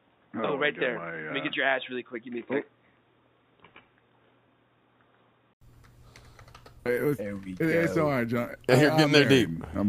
I tweeted? Oh, oh right there. My, uh... Let me get your ass really quick. Give me a second. It was, there we go. It's all right, John. Yeah, you're getting there deep. I